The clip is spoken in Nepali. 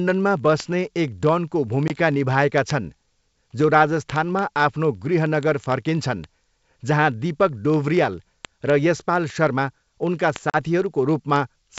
लन्डनमा बस्ने एक डनको भूमिका निभाएका छन् जो राजस्थानमा आफ्नो गृहनगर फर्किन्छन् जहाँ दिपक डोबरियाल र यसपाल शर्मा उनका साथीहरूको रूपमा